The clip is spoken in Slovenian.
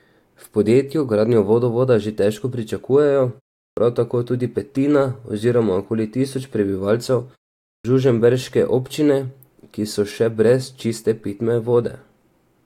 V podjetju gradnjo vodovoda že težko pričakujejo, prav tako tudi petina oziroma okoli tisoč prebivalcev žužemberške občine, ki so še brez čiste pitne vode.